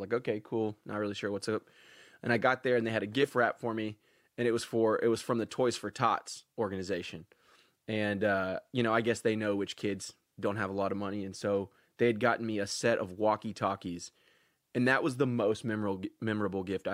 like, "Okay, cool. Not really sure what's up." And I got there and they had a gift wrap for me, and it was for it was from the Toys for Tots organization, and uh, you know I guess they know which kids don't have a lot of money, and so they had gotten me a set of walkie talkies, and that was the most memorable memorable gift